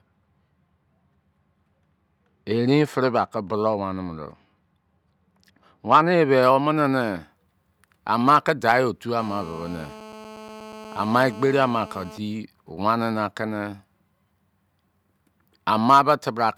erein firi be aki bulou weni mo do. wo ani be womini ini amaki daa yi-otu ama bibi ni, ama egberi ama kị di weni ni akini. Ama be̱ tịbra